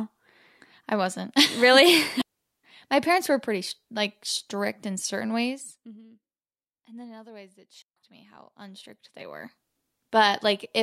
I wasn't. Really? My parents were pretty like strict in certain ways. Mm-hmm. And then in other ways, it shocked me how unstrict they were. But like